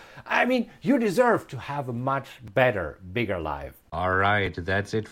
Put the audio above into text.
I mean, you deserve to have a much better, bigger life. All right, that's it